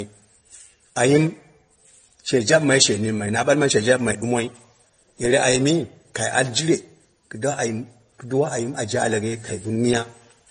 ayim sle jabɨmai, she nimmai, mɨ na ɓalmai she jaɓɨmai ɗumoi yere ayimmi kai al jire kɨda, ayim kida ayim jaleghe kai bun mig.